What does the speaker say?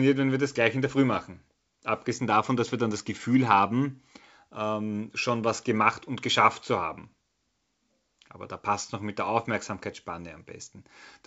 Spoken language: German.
wenn wir das gleich in der Früh machen. Abgesehen davon, dass wir dann das Gefühl haben, ähm, schon was gemacht und geschafft zu haben. Aber da passt noch mit der Aufmerksamkeitsspanne am besten.